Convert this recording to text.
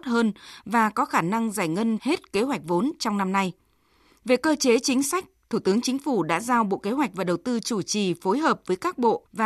hơn và có khả năng giải ngân hết kế hoạch vốn trong năm nay. Về cơ chế chính sách, Thủ tướng Chính phủ đã giao Bộ Kế hoạch và Đầu tư chủ trì phối hợp với các bộ và